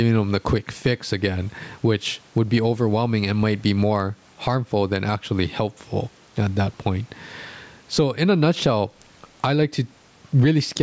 giving them the quick fix again, which would be overwhelming and might be more harmful than actually helpful at that point. So, in a nutshell, I like to really scale